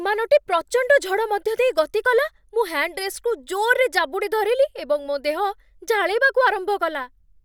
ବିମାନଟି ପ୍ରଚଣ୍ଡ ଝଡ଼ ମଧ୍ୟ ଦେଇ ଗତି କଲା, ମୁଁ ହ୍ୟାଣ୍ଡ ରେଷ୍ଟକୁ ଜୋର୍‌ରେ ଜାବୁଡ଼ି ଧରିଲି ଏବଂ ମୋ ଦେହ ଝାଳେଇବାକୁ ଆରମ୍ଭ କଲା।